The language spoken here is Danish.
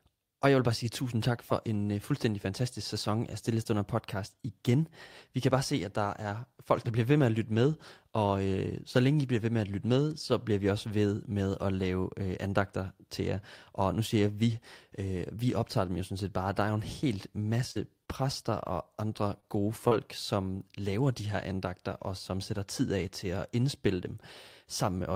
Og jeg vil bare sige tusind tak for en øh, fuldstændig fantastisk sæson af Stillestunder podcast igen. Vi kan bare se, at der er folk, der bliver ved med at lytte med, og øh, så længe I bliver ved med at lytte med, så bliver vi også ved med at lave øh, andagter til jer. Og nu siger jeg vi. Øh, vi optager dem jo sådan set bare. Der er jo en helt masse præster og andre gode folk, som laver de her andagter, og som sætter tid af til at indspille dem sammen med